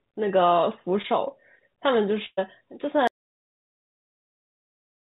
那个扶手，他们就是就算友，